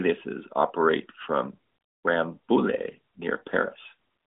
aliases operate from Rambouillet near Paris.